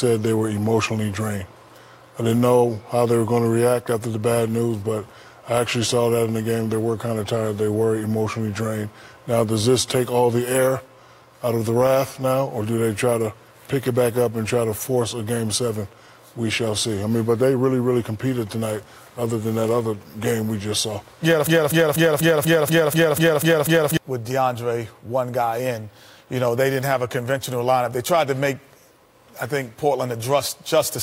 said they were emotionally drained. I didn't know how they were going to react after the bad news, but I actually saw that in the game. They were kind of tired. They were emotionally drained. Now, does this take all the air out of the wrath now, or do they try to – pick it back up and try to force a game seven, we shall see. I mean, but they really, really competed tonight, other than that other game we just saw. Yeah, the with DeAndre, one guy in. You know, they didn't have a conventional lineup. They tried to make, I think, Portland adjust just to